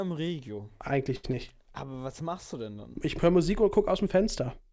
im Regio. Eigentlich nicht. Aber was machst du denn dann? Ich höre Musik und gucke aus dem Fenster.